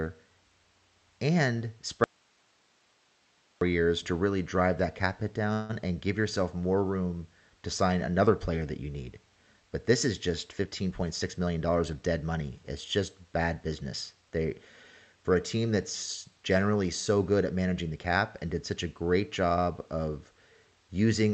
and spread years to really drive that cap hit down and give yourself more room to sign another player that you need. But this is just $15.6 million of dead money. It's just bad business. They, for a team that's generally so good at managing the cap and did such a great job of using